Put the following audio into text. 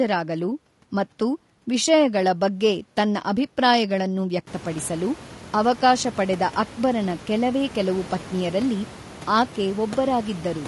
ಹಾಜರಾಗಲು ಮತ್ತು ವಿಷಯಗಳ ಬಗ್ಗೆ ತನ್ನ ಅಭಿಪ್ರಾಯಗಳನ್ನು ವ್ಯಕ್ತಪಡಿಸಲು ಅವಕಾಶ ಪಡೆದ ಅಕ್ಬರನ ಕೆಲವೇ ಕೆಲವು ಪತ್ನಿಯರಲ್ಲಿ ಆಕೆ ಒಬ್ಬರಾಗಿದ್ದರು.